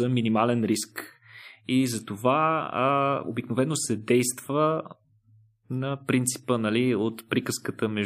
минимален риск. И за това а, обикновено се действа на принципа нали, от приказката